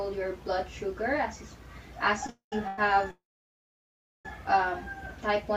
your blood sugar as, as you have um, type 1